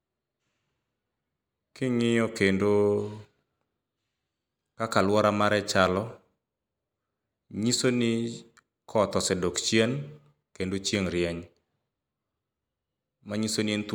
King'iyo kendo kaka alwora mare chalo, nyiso ni koth osedok chien kendo chieng' rieny manyiso ni en